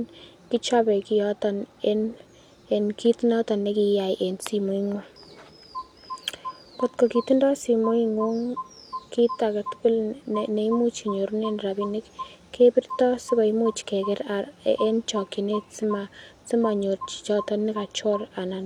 kichope kiyootn en kiit noton ne kiiyai en simoing'ung. Kotko kitondo simoing'ung kiit age tugul ne imuch inyorunen rabinik kebirtoi sikoimuch keker en chokinet simanyor chichoton nekachor anan